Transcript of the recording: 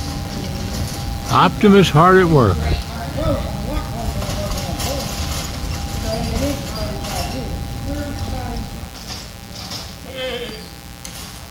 Optimus hard at work.